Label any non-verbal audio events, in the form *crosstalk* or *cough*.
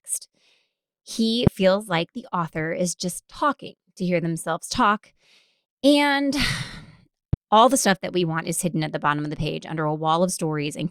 text. He feels like the author is just talking to hear themselves talk. And *sighs* all the stuff that we want is hidden at the bottom of the page under a wall of stories and